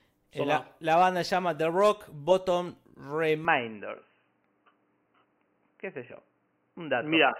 Eh, la, banda se llama The Rock Bottom Reminders. ¿Qué sé yo? Un dato. Mira,